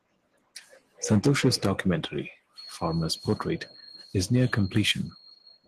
Santosh's documentary "Farmers Portrait" is near completion.